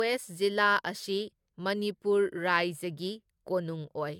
West ꯖꯤꯂꯥ ꯑꯁꯤ ꯃꯅꯤꯄꯨꯔ ꯔꯥꯏꯖꯒꯤ ꯀꯣꯅꯨꯡ ꯑꯣꯏ꯫